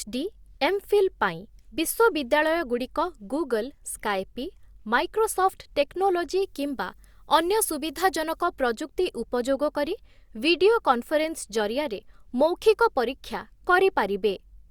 MPhil ପାଇଁ ବିଶ୍ୱବିଦ୍ୟାଳୟଗୁଡ଼ିକ Google, Skype, Microsoft technology କିମ୍ବା ଅନ୍ୟ ସୁବିଧାଜନକ ପ୍ରଯୁକ୍ତି ଉପଯୋଗ କରି ଭିଡିଓ କନଫରେନ୍ସ ଜରିଆରେ ମୌଖିକ ପରୀକ୍ଷା କରିପାରିବେ ।